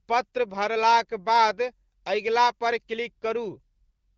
प्रपत्र भरलाक बाद अगिलापर क्लिक करू।